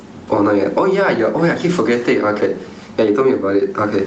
oh not yet oh ya you're oh ya I keep forgetting okay ya you told me about it okay